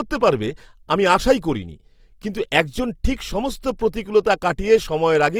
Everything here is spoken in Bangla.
করতে পারবে আমি আশাই করিনি, কিন্তু একজন ঠিক সমস্ত প্রতিকূলতা কাটিয়ে সময়ের আগেই